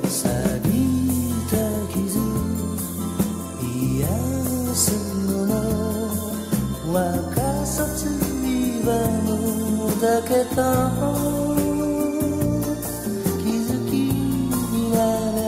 す二の若さ次はのだけど